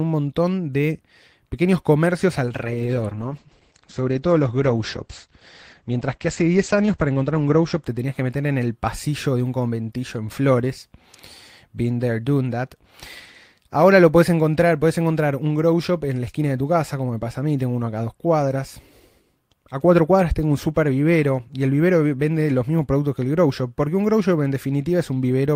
un montón de pequeños comercios alrededor, ¿no? Sobre todo los grow shops. Mientras que hace 10 años para encontrar un grow shop te tenías que meter en el pasillo de un conventillo en Flores. Been there, done that. Ahora lo puedes encontrar, puedes encontrar un grow shop en la esquina de tu casa, como me pasa a mí, tengo uno acá a dos cuadras. A cuatro cuadras tengo un super vivero y el vivero vende los mismos productos que el grow shop, porque un grow shop en definitiva es un vivero